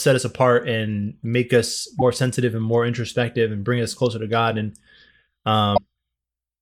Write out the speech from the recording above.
set us apart and make us more sensitive and more introspective and bring us closer to God. And um,